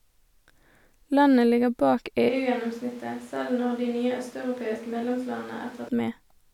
Landet ligger bak EU-gjennomsnittet, selv når de nye østeuropeiske medlemslandene er tatt med.